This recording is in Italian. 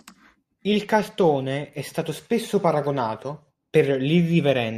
Il cartone è stato spesso paragonato, per l'irriverenza,